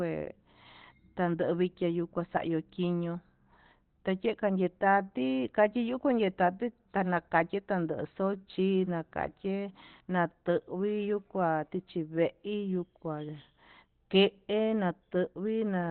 kue kandovi kue kaxayu kuiño tayeka ketati tateyuku kuu netati takeche yandó xochina kache'e, natovi yuu kua tichi veí yu kua keí natovi